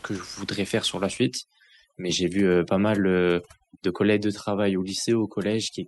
que je voudrais faire sur la suite, mais j'ai vu euh, pas mal euh, de collègues de travail au lycée ou au collège qui